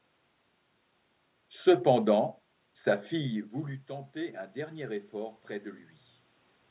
Cependant, sa fille voulut tenter un dernier effort près de lui.